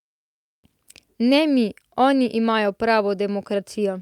Ne mi, oni imajo pravo demokracijo!